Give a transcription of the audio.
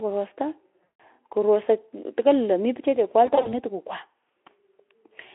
kurosta, korosoy tokwul lo mi kwolto pichete lenee tukukwaa.